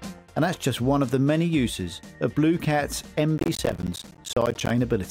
And that's just one of the many uses of Blue Cat's MB7's sidechain